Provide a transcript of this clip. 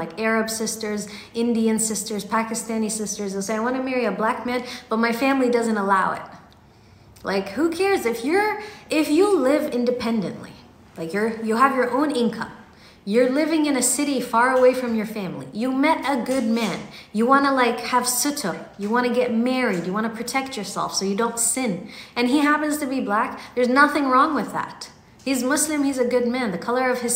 like Arab sisters, Indian sisters, Pakistani sisters. They'll say, I want to marry a black man, but my family doesn't allow it. Like who cares if you're if you live independently, like you're you have your own income. You're living in a city far away from your family. You met a good man. You want to like have suto. You want to get married. You want to protect yourself so you don't sin. And he happens to be black. There's nothing wrong with that. He's Muslim, he's a good man. The color of his